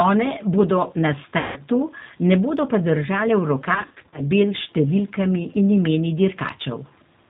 One bodo na startu, ne bodo pa držale v rokah tabel s številkami in imeni dirkačev.